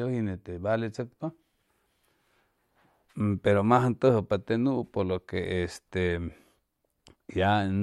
yʉji nete valechʉcpa pero mas ʉn tʉjʉpa te nuu porque lo que ya ʉn